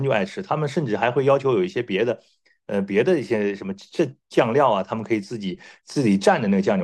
就爱吃，他们甚至还会要求有一些别的。呃别的一些什么这酱料啊，他们可以自己自己蘸着那个酱牛